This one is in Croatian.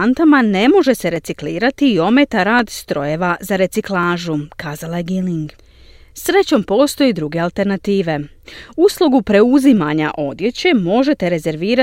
kantama ne može se reciklirati i ometa rad strojeva za reciklažu, kazala je Gilling. Srećom postoji druge alternative. Uslugu preuzimanja odjeće možete rezervirati